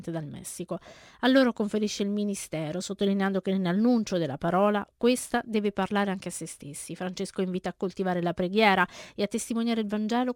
dal Messico. A loro conferisce il ministero, sottolineando che nell'annuncio della parola questa deve parlare anche a se stessi. Francesco invita a coltivare la preghiera e a testimoniare il Vangelo